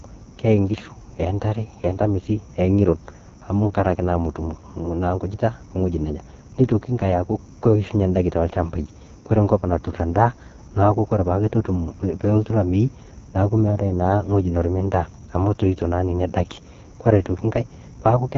keyeei inkishu eyeii intarre, eyeei ntamesi, eyeii ing'iron amu tengaraki naa metum naa inkujita ooweji nenya, neitokii inkae aaku keishunye indaki toolshambai, kore emkop naturr endaa naaku kore paaku etu etum peelotu lameeii naaku meatae naaa eweji narumi indaa amu etoito naa neni daki, kore aitoki inkae paaku